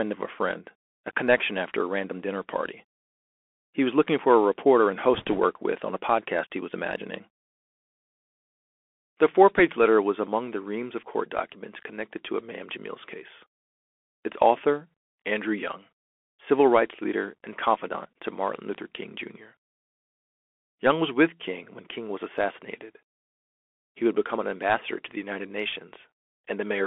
of a friend, a connection after a random dinner party. He was looking for a reporter and host to work with on a podcast he was imagining. The four page letter was among the reams of court documents connected to Imam Jamil's case. Its author, Andrew Young, civil rights leader and confidant to Martin Luther King Jr. Young was with King when King was assassinated, he would become an ambassador to the United Nations and the mayor